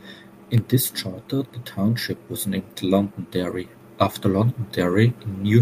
In this charter the township was named Londonderry after Londonderry in New